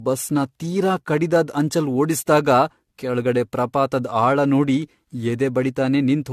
ಬಸ್ನ ತೀರಾ ಕಡಿದಾದ್ ಅಂಚಲ್ ಓಡಿಸ್ದಾಗ ಕೆಳ್ಗಡೆ ಪ್ರಪಾತದ್ ಆಳ ನೋಡಿ ಎದೆ ಬಡಿತನೇ